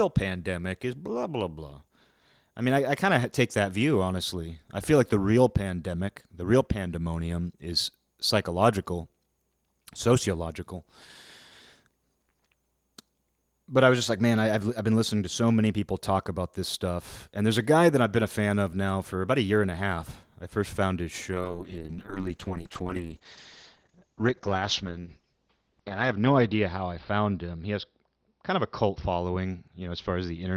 pandemic is blah blah blah. I mean, I, I kind of take that view honestly. I feel like the real pandemic, the real pandemonium, is psychological, sociological but I was just like, man, I, have I've been listening to so many people talk about this stuff. And there's a guy that I've been a fan of now for about a year and a half. I first found his show in early 2020, Rick Glassman. And I have no idea how I found him. He has kind of a cult following, you know, as far as the